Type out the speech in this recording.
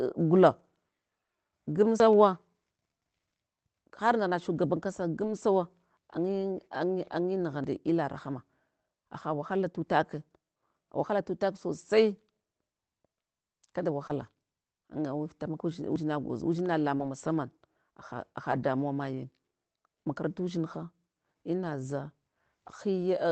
gula, gamsawa, har ndagha shugaban kasa gamsawa, anyi anyi nugha nda illa rahama, haha wahala tutake wahalaɗ tutak sosai, kada wahala anga wif tamaka udzi udzina gwozo, udzina lamung masanan, ha hadamuwa manyin, makarantu dzinha, maza, hiya